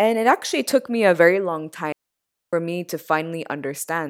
And it actually took me a very long time for me to finally understand